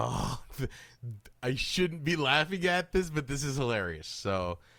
oh, I shouldn't be laughing at this, but this is hilarious. So